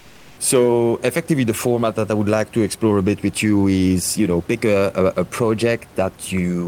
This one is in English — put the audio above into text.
So effectively, the format that I would like to explore a bit with you is, you know, pick a, a, a, project that you